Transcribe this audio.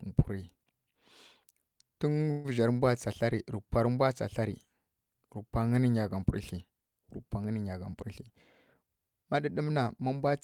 mpurǝ. Tun vǝzharǝ mbwa tsa thlarǝ rǝ pwarǝ mbwa tsa thla rǝ, rǝ pwangǝ nǝ nya gha mpurǝ thyi, rǝ pwangǝ nǝ nya gha mpurǝ thyi. Má ɗǝɗǝmǝ na, má mbwa